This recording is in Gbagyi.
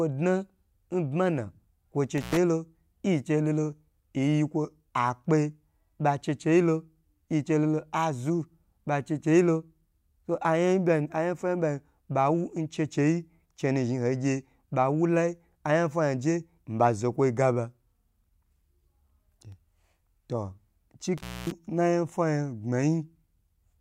dnan bmana, kwo cheche yi lo, yin che lolo yi yi kwo ge akpe ɓa che che yi lo, yin che lolo azu ɓa cheche yi lo. Anya yen ɓain, anya fwa yen ɓain ɓawu n checheyi, kwo nzhni hoi gye ɓa wu lai, anya fwanya je n ɓa zokwo gaɓa to chikin nna nyafwanya, gbmanyi